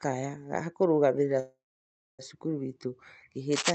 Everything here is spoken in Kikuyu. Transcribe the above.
kaya gakũrũgamĩrĩra cukuru witũ kĩhĩtahĩtano-inĩ kĩa